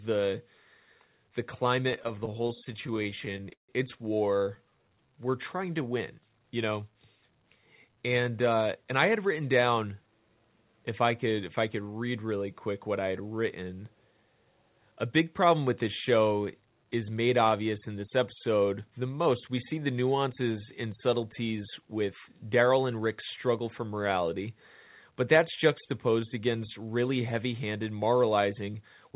the the climate of the whole situation. It's war. We're trying to win, you know. And uh, and I had written down if I could if I could read really quick what I had written. A big problem with this show is made obvious in this episode the most. We see the nuances and subtleties with Daryl and Rick's struggle for morality, but that's juxtaposed against really heavy handed moralizing